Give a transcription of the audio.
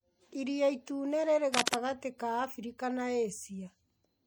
Iria Itune rĩrĩ gatagatĩ ka Afrika na Asia.